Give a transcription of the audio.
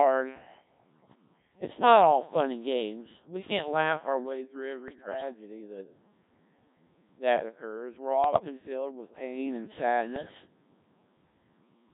hard, it's not all fun and games. We can't laugh our way through every tragedy that, that occurs. We're often filled with pain and sadness.